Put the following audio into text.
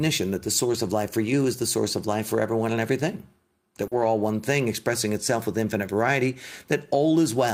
that the source of life for you is the source of life for everyone and everything. That we're all one thing expressing itself with infinite variety, that all is well.